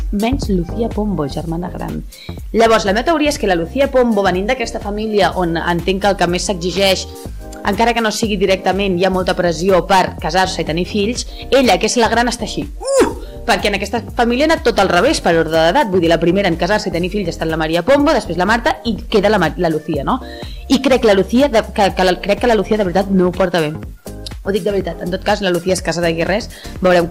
menys Lucía Pombo, germana gran. Llavors, la meva teoria és que la Lucía Pombo, venint d'aquesta família on entenc que el que més s'exigeix encara que no sigui directament, hi ha molta pressió per casar-se i tenir fills, ella, que és la gran, està així. Uh! perquè en aquesta família ha anat tot al revés per ordre d'edat. Vull dir, la primera en casar-se i tenir fills ha estat la Maria Pombo, després la Marta i queda la, la Lucía, no? I crec, la Lucía de, que, que, la, crec que la Lucía de veritat no ho porta bé. Ho dic de veritat. En tot cas, la Lucía és casada de guerrers, veurem